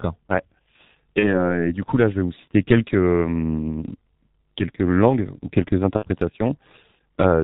D'accord. Et, et, du coup, là, je vais vous citer quelques, hum, quelques langues ou quelques interprétations. Euh,